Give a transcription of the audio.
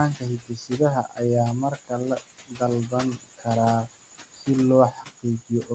hidde-sidaha ayaa markaa la dalban karaa si loo xaqiijiyo ogaanshaha.